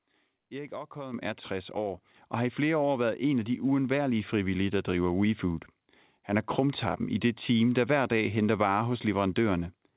Erik Ockholm er 60 år og har i flere år været en af de uundværlige frivillige, der driver WeFood. Han er krumtappen i det team, der hver dag henter varer hos leverandørerne.